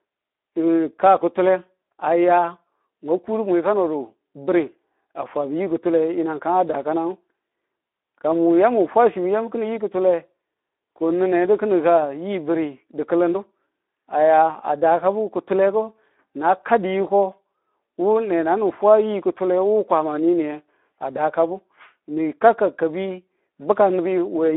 ka kutule a ya mwa kudu mwi kano do biri a fwabu yi kutule yi̱nang kan a dakanan. ka mwan yamu fwa chi min yam ki̱nin yi kutule nge, ki̱ ninedu ki̱nin ka yi biri di̱kilinu a ya a dakabu kutulenu na kadu yiko wu ne nan fwa yi kutule nu kwama nininne a dakabu mwun ka ka kabi bakan bi mwa